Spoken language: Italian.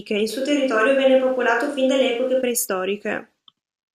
il suo territorio venne popolato fin dalle epoche preistoriche.